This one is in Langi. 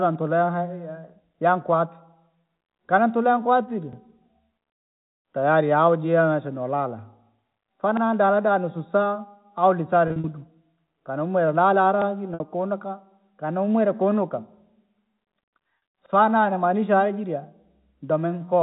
ntulehiye yankwate, kaananture nkwatire, tayari yaoji yomaanisha naolala, fana ndale daa nusu saa, au risaa nimudu, kaa nahumwire lala hara nookinuka, kaa nahurwire kiinuka, fana inamaanisha hara juiriya, ndomie nkoowe.